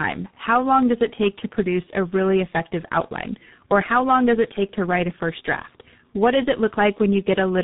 time how long does it take to produce a really effective outline? Or how long does it take to write a first draft? What does it look like when you get a